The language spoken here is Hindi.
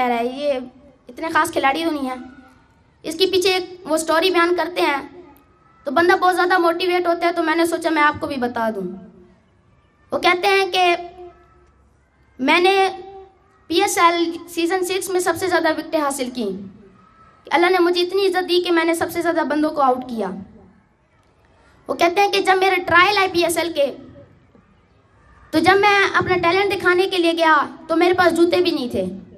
रहा है ये इतने ख़ास खिलाड़ी तो नहीं है इसके पीछे वो स्टोरी बयान करते हैं तो बंदा बहुत ज़्यादा मोटिवेट होता है तो मैंने सोचा मैं आपको भी बता दूँ वो कहते हैं कि मैंने P S L season six में सबसे ज़्यादा विकटें हासिल की अल्लाह ने मुझे इतनी इज़्ज़त दी कि मैंने सबसे ज़्यादा बंदों को आउट किया वो कहते हैं कि जब मेरे ट्रायल आए पी एस एल के तो जब मैं अपना टैलेंट दिखाने के लिए गया तो मेरे पास जूते भी नहीं थे